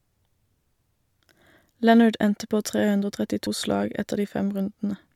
Leonard endte på 332 slag etter de fem rundene.